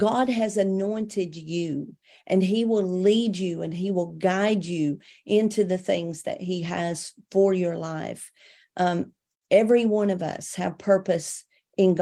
God has anointed you, and He will lead you and He will guide you into the things that He has for your life. Um, every one of us have purpose in